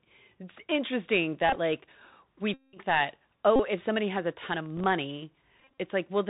it's interesting that like we that oh if somebody has a ton of money it's like well